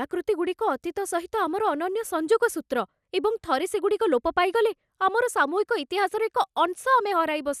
କଳାକୃତିଗୁଡ଼ିକ ଅତୀତ ସହିତ ଆମର ଅନନ୍ୟ ସଂଯୋଗ ସୂତ୍ର, ଏବଂ ଥରେ ସେଗୁଡ଼ିକ ଲୋପ ପାଇଗଲେ, ଆମର ସାମୂହିକ ଇତିହାସର ଏକ ଅଂଶ ଆମେ ହରାଇବସିବୁ।